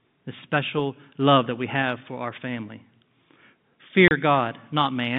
This special love that we have for our family. Fear God, not man.